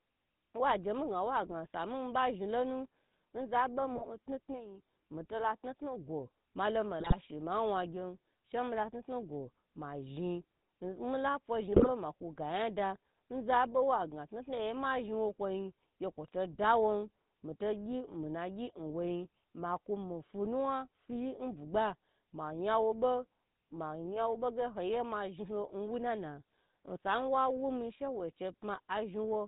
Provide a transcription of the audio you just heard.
Wo gnagye n na bomi knuknuyi mi tula knuknu go mawna gyem shi mi knuknu go ma zhni n mila pozhni bo maku ganyada n za be wagna knuknu mazhni wo koin gyekoto dawon mi to gye minagye n woi mi komi fwunuwna fwuyi n bwugba manya wobo n gye hoye mazhni wuna na osa n wawumi she wochi pma mazhni wo